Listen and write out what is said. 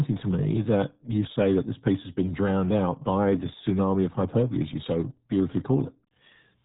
to me that you say that this piece has been drowned out by this tsunami of hyperbole, as you so beautifully call it.